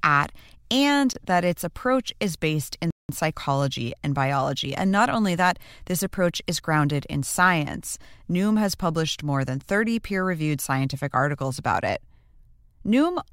at and that its approach is based in psychology and biology. And not only that, this approach is grounded in science. Noom has published more than 30 peer reviewed scientific articles about it. Noom